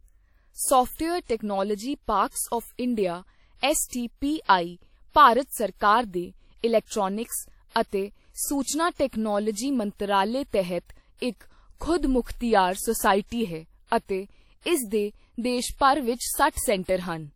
Software technology parks of India STPI Bharat ਸਰਕਾਰ ਦੇ electronics ਅਤੇ ਸੂਚਨਾ ਟੈਕਨੋਲੋਜੀ ਮੰਤਰਾਲੇ ਤਹਿਤ ਇੱਕ ਖ਼ੁਦਮੁਖ਼ਤਿਆਰ ਸੁਸਾਇਟੀ ਹੈ ਅਤੇ ਇਸ ਦੇ ਦੇਸ਼ ਭਰ ਵਿੱਚ ਸੱਠ ਸੈਂਟਰ ਹਨ।